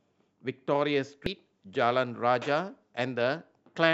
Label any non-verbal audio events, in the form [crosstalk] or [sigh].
Victoria Street Jalan [noise] Rajah and The